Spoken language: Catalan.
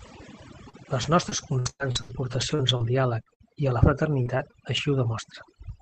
Les nostres constants aportacions al diàleg i a la fraternitat així ho demostren.